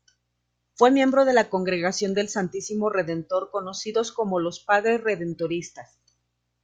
Fue miembro de la Congregación del Santísimo Redentor conocidos como los Padre Redentoristas.